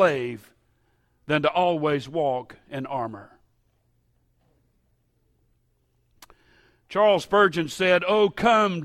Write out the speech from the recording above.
slave than to always walk in armor. Charles Spurgeon said, Oh, come,